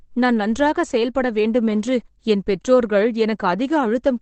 நான் நன்றாக செயல்பட வேண்டும் என்று என் பெற்றோர்கள் எனக்கு அதிக அழுத்தம்